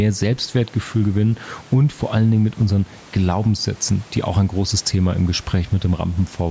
mehr Selbstwertgefühl gewinnen und vor allen Dingen mit unseren Glaubenssätzen, die auch ein großes Thema im Gespräch mit dem Rampenvor